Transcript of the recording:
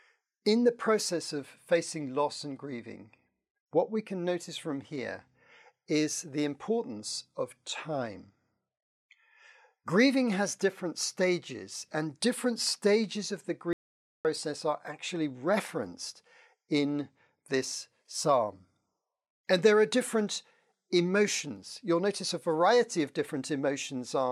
in the process of facing loss and grieving, what we can notice from here is the importance of time. Grieving has different stages, and different stages of the grieving process are actually referenced in this psalm. And there are different emotions. You'll notice a variety of different emotions are